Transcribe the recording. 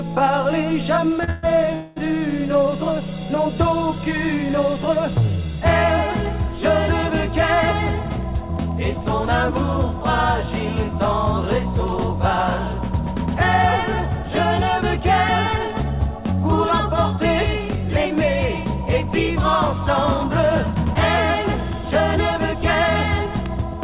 me parlez jamais d'une autre, non d'aucune autre. Elle, je ne veux qu'elle, et son amour fragile